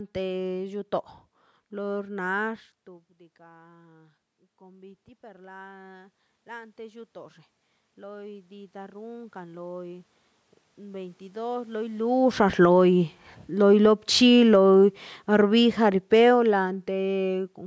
lante lluto lor xnax to bdiikaꞌ konviti per la lante llutuxə loi di da xarunka loi veintidos low lux ka loi loi lo bchi loi orbi jaripeo lante kon